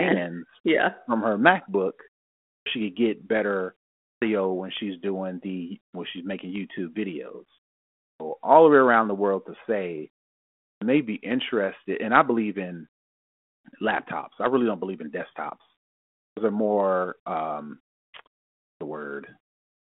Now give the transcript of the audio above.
fans yeah. from her MacBook she could get better audio when she's doing the when she's making YouTube videos. So all the way around the world to say may be interested, and I believe in laptops. I really don't believe in desktops they're more um, the word?